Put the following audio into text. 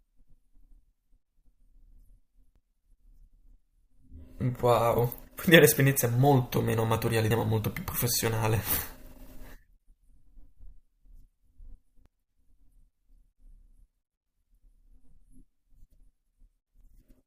Wow. Quindi è un'esperienza molto meno amatoriale mia, ma molto più professionale.